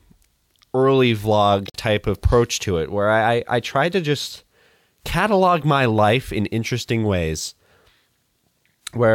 early vlog type approach to it, where I, I tried to just catalog my life in interesting ways. Where